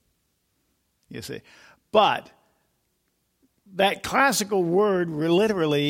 You see. But that classical word literally